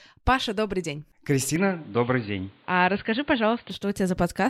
Паша, добрый день. Кристина, добрый день. А расскажи, пожалуйста, что у тебя за подкаст,